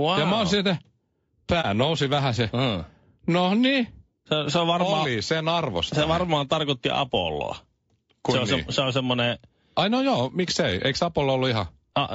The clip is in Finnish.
Wow. Ja mä oon siitä, pää nousi vähän se. Mm. No niin. Se, se on varmaan... Oli sen arvosta. Se varmaan tarkoitti Apolloa. Kuin se, on niin? se, se on semmoinen... Ai no joo, miksei? Eikö Apollo ollut ihan... A,